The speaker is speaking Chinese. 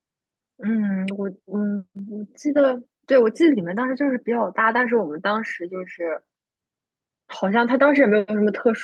嗯，我嗯，我记得，对，我记得你们当时就是比较大，但是我们当时就是。好像他当时也没有什么特